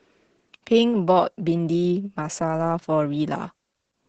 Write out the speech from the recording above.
Pink bought Bhindi Masala for Rella